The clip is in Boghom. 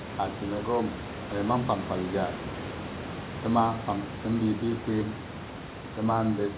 hakimai ghom mang pankwal jhar tima pang tin bi pi kuyim ti ma dai